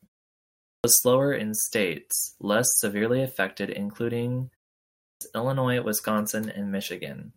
was slower in states less severely affected, including Illinois, Wisconsin, and Michigan.